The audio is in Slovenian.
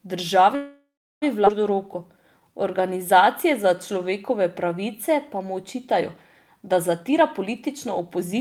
Državi vlada trdo roko, organizacije za človekove pravice pa mu očitajo, da zatira politično opozicijo